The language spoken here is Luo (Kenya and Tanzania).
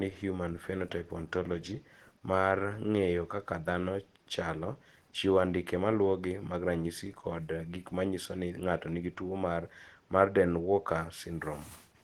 ni Human Phenotype Ontology mar ng�eyo kaka dhano chalo, chiwo andike ma luwogi mag ranyisi kod gik ma nyiso ni ng�ato nigi tuo mar Marden Walker syndrome.